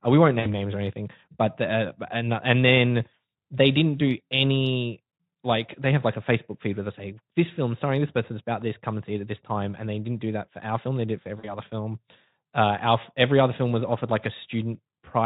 Uh, we won't name names or anything, but the, uh, and and then they didn't do any like they have like a Facebook feed where they say this film starring this person is about this. Come and see it at this time, and they didn't do that for our film. They did it for every film. Uh, our every other film was offered like a student price